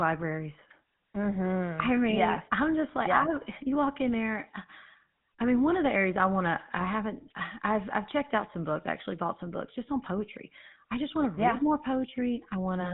libraries Mm-hmm. I mean, yes. I'm just like, yes. I, you walk in there. I mean, one of the areas I want to, I haven't, I've, I've checked out some books, actually bought some books just on poetry. I just want to read yeah. more poetry. I want to